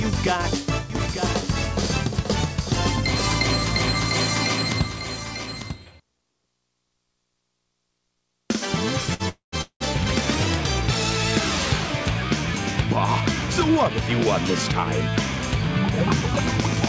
you got? So what if you won this time?